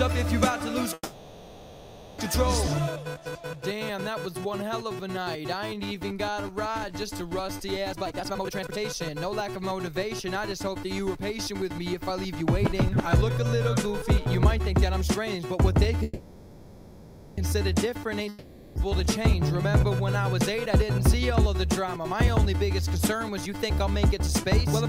up if you're about to lose control that was one hell of a night. I ain't even got a ride, just a rusty ass bike. That's my mode of transportation. No lack of motivation. I just hope that you were patient with me if I leave you waiting. I look a little goofy might think that I'm strange, but what they consider different ain't susceptible to change. Remember when I was eight, I didn't see all of the drama. My only biggest concern was you think I'll make it to space? Well, I